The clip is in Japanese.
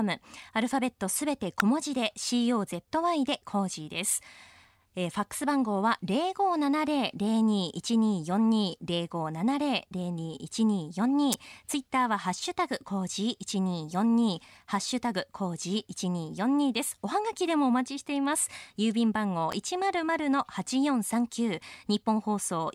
アルファベットすべて小文字で、COZY でコージーです。えー、ファックス番号は0570-021242、0570-021242、ツイッターはハッシュタグ工事1242、ハッシュタグ工事1242です。おはがきでもお待ちしています。郵便番号100-8439、日本放送